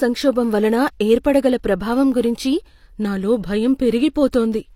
సంక్షోభం వలన ఏర్పడగల ప్రభావం గురించి నాలో భయం పెరిగిపోతోంది.